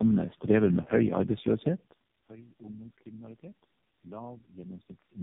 landene strever med høy arbeidsløshet, høy ungdomskriminalitet, lav gjennomsnittsinntekt.